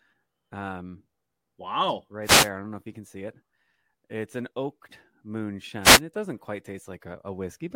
Um, wow. Right there. I don't know if you can see it. It's an oaked moonshine. It doesn't quite taste like a, a whiskey, but